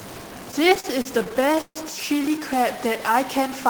this is the best Chilli Crab that I can